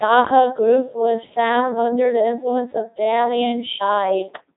Dahe Group was found under the influence of Dalian Shide.